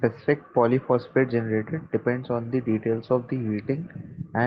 specific polyphosphate generated depends on the details of the heating and